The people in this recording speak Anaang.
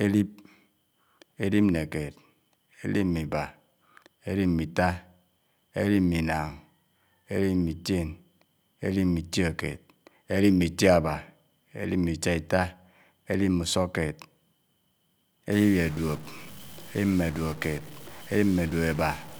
èlib, èlib ne kèd, èlib nè iba, èlib n'itá, èlib n'inang, èlib n'ifiòn, èlib na itiòkèd, èlib n’itiàbà, èlib n'itiáitá, èlib n'usukkèd, èlib yè duòb, èlib nè duòb kèd, èlib n'duòb